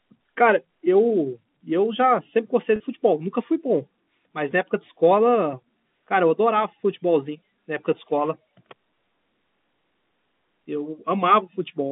Cara, eu, eu já sempre gostei de futebol. Nunca fui bom. Mas na época de escola, cara, eu adorava futebolzinho. Na época de escola, eu amava futebol.